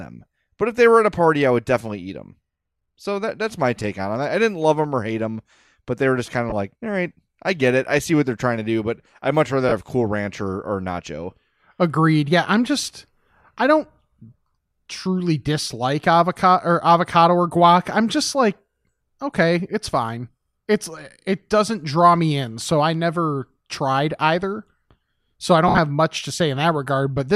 them, but if they were at a party, I would definitely eat them. So that that's my take on it. I didn't love them or hate them, but they were just kind of like, all right, I get it, I see what they're trying to do, but I'd much rather have Cool Ranch or, or Nacho. Agreed. Yeah, I'm just I don't truly dislike avocado or avocado or guac. I'm just like okay, it's fine. It's it doesn't draw me in, so I never tried either. So I don't have much to say in that regard, but